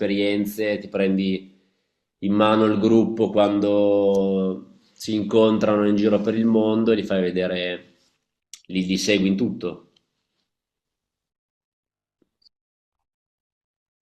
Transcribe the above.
esperienze, ti prendi in mano il gruppo quando si incontrano in giro per il mondo e li fai vedere, li, li segui in tutto.